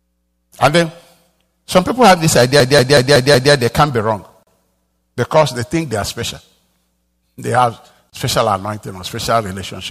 And then some people have this idea they can't be wrong because they think they are special. They have special anointing or special relationship